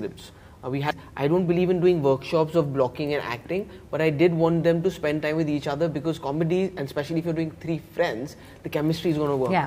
scripts. Uh, we had I don't believe in doing workshops of blocking and acting, but I did want them to spend time with each other because comedy, and especially if you're doing three friends, the chemistry is going to work. Yeah.